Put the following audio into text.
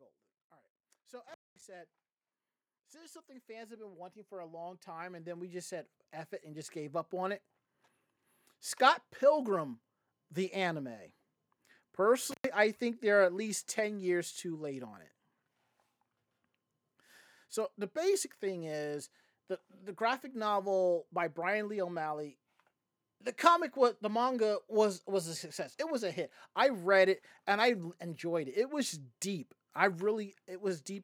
golden. All right. So said, so this is something fans have been wanting for a long time, and then we just said F it and just gave up on it. Scott Pilgrim, the anime. Personally, I think they're at least 10 years too late on it. So the basic thing is the, the graphic novel by Brian Lee O'Malley the comic was the manga was was a success. It was a hit. I read it and I enjoyed it. It was deep. I really it was deep